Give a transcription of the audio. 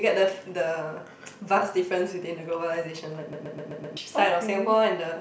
get the the vast difference between the globalization like side of Singapore and the